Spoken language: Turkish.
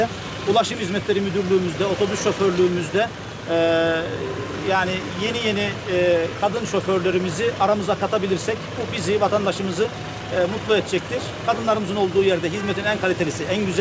de Ulaşım Hizmetleri Müdürlüğümüzde, otobüs şoförlüğümüzde e, yani yeni yeni e, kadın şoförlerimizi aramıza katabilirsek bu bizi, vatandaşımızı e, mutlu edecektir. Kadınlarımızın olduğu yerde hizmetin en kalitelisi, en